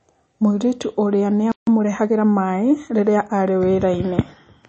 mũirĩtu ũrĩa nĩ amũrehagĩra maĩ rĩriĩ arĩ wĩrainĩ.